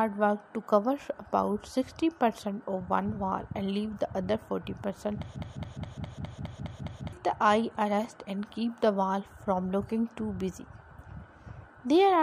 artwork to cover about 60% of one wall and leave the other 40% the eye a rest and keep the wall from looking too busy. There are